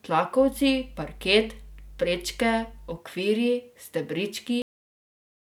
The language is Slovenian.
Tlakovci, parket, prečke, okvirji, stebrički,